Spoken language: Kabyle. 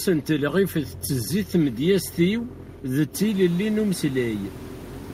Asentel iɣef tettezzi tmedyezt-iw d tilelli n umeslay.